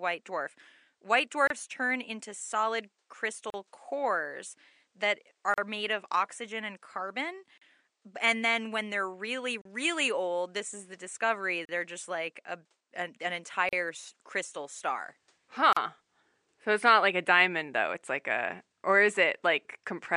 white dwarf. White dwarfs turn into solid crystal cores that are made of oxygen and carbon. And then when they're really, really old, this is the discovery, they're just like a, an, an entire crystal star. Huh. So it's not like a diamond though. It's like a or is it like compressed